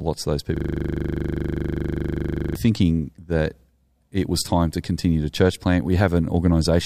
lots of those people thinking that it was time to continue to church plant. We have an organisation